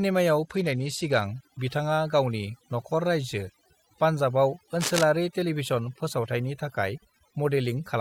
"सिनेमायाव फैनायनि सिगां, बिथाङा गावनि नखर-रायजो पान्जाबआव ओनसोलारि टेलिभिजन फोसावथायनि थाखाय मदेलिं